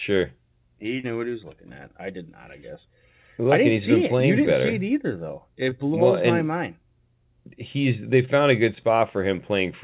sure, he knew what he was looking at. I did not, I guess. Look, I didn't see it. You didn't better. see it either, though. It blows well, my mind he's they found a good spot for him playing free